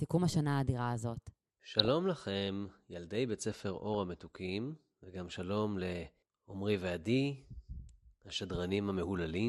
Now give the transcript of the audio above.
לסיכום השנה האדירה הזאת. שלום לכם, ילדי בית ספר אור המתוקים, וגם שלום לעמרי ועדי, השדרנים המהוללים,